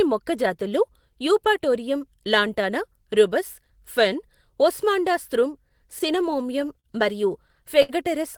మొక్క జాతుల్లో Eupatorium, Lantana, Rubus, fern, Osmundastrum cinnamomeum మరియు ఫెగటెరస్